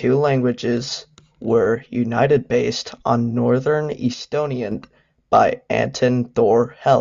two languages were united based on northern Estonian by Anton thor Helle.